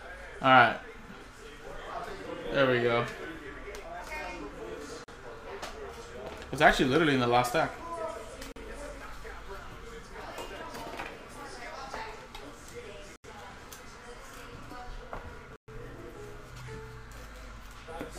Alright. There we go. It's actually literally in the last stack.